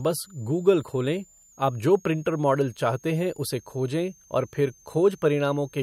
बस गूगल खोलें, आप जो प्रिंटर मॉडल चाहते हैं उसे खोजें, और फिर खोज परिणामों के